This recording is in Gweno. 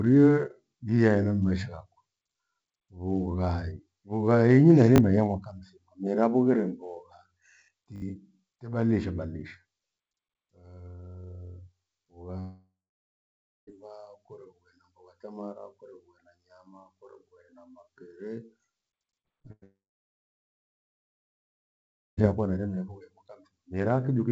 iyee inmaisha yakwa, vughai. Vughai nairima iya mwaka mthima mera bughughire mbogha i- ibadilisha badilisha vughai mariva, ukore vughai na mbogha tamara, ukore vughai na nyama, ukore vughai na mapere. yakwa mera nehiko kikuta mera kidu